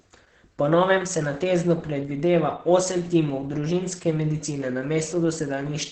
Po novem se na Teznu predvideva osem timov družinske medicine namesto dosedanjih